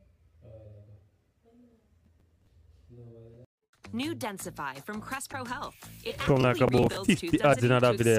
New Densify from Crest Pro Health. It Come like about 50 ads in that video